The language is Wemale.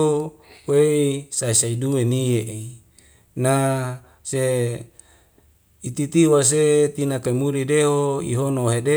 wei sai saidue ni ye'i na se ititiwa se tina kaimuri deho ihono